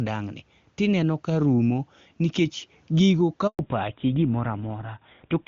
dang'ni to ineno ka rumo nikech gigo kao pachi gikoro amora.